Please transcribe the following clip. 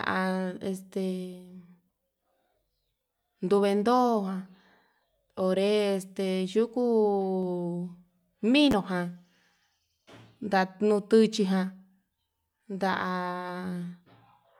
ya'á este ndeventojan onré tenyuu minujan ndanui tuchijan, nda'a da